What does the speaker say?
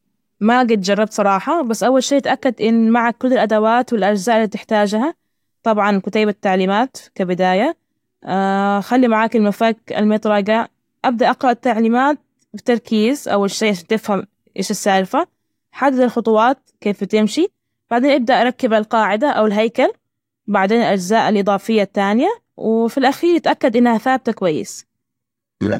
ما قد جربت صراحة، بس أول شي تأكد إن معك كل الأدوات والأجزاء اللي تحتاجها، طبعا كتيب التعليمات كبداية خلي معاك المفك، المطرجة، أبدء أقرأ التعليمات بتركيز أول شي عشان تفهم إيش السالفة، حدد الخطوات كيف بتمشي، بعدين إبدأ ركب القاعدة أو الهيكل، بعدين الأجزاء الإضافية التانية، وفي الأخير أتأكد إنها ثابتة كويس.